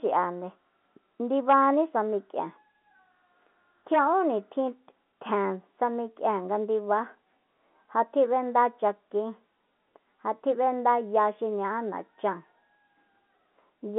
xi'ande ndibaní sa mik'ien tjia'ún nitjin tjen sa mik'ien nga nga ndiba ja tjib'endá chakin ja tjib'endá ya xi ña'a nacháan